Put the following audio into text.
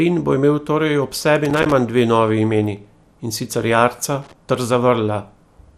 bo imel torej ob sebi najmanj dve novi imeni, in sicer Jarca ter Zavrla.